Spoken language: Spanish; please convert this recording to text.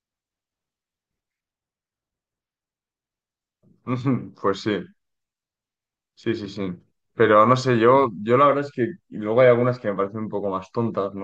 Ujú, Pues sí, sí, sí, sí. Pero no sé, yo, yo la verdad es que y luego hay algunas que me parecen un poco más tontas,